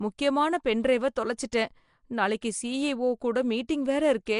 முக்கியமான பெண்டிரைவ தொலைச்சிட்டேன், நாளைக்கு சிஇஓ கூட மீட்டிங் வேற இருக்கே.